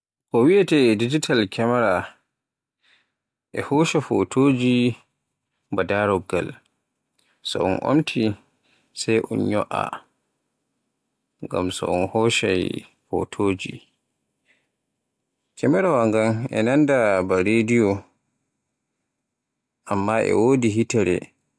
Ko wiyeete digital kamera hoccay potoji ba darolggal, so un omti, sai un nyo'a ngam so un haccay potoji. Kamerawa ngan e nanda ba rediyo amma e wodi hitere